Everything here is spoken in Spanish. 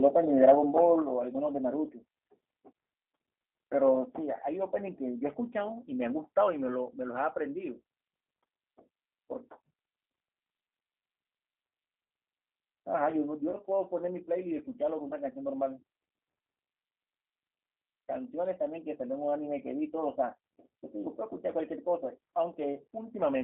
opening de Dragon Ball o algunos de Naruto. Pero sí, hay openings que yo he escuchado y me han gustado y me, lo- me los he aprendido. Porque, ajá, yo, no- yo no puedo poner mi playlist y escucharlo con una canción normal. Canciones también que salió en un anime que vi, todo, o sea, yo te digo, puedo escuchar cualquier cosa. Aunque últimamente,